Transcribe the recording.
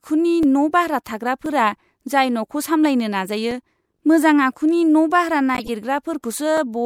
आखुनि न' बाह्रा थाग्राफोरा जाय न'खौ सामलायनो नाजायो, मोजां आखुनि न' बाह्रा नागिरग्राफोरखौसो